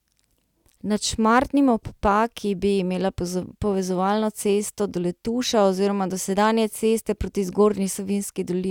Nad Šmartnim ob Paki bi imela povezovalno cesto do Letuša oziroma do sedanje ceste proti Zgornji Savinjski